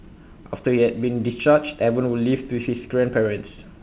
after he had been discharged Evan will live with his grandparents